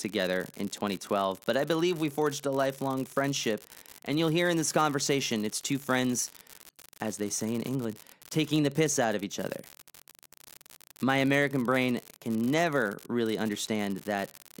together in 2012, but I believe we forged a lifelong friendship. And you'll hear in this conversation, it's two friends, as they say in England, taking the piss out of each other. My American brain can never really understand that